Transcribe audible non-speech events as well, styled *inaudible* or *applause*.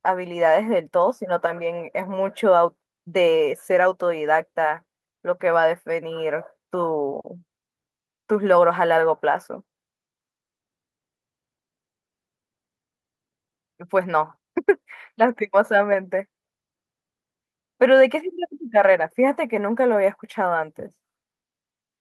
habilidades del todo, sino también es mucho au- de ser autodidacta lo que va a definir tu... tus logros a largo plazo. Y Pues no, *laughs* lastimosamente. Pero ¿de qué se trata tu carrera? Fíjate que nunca lo había escuchado antes.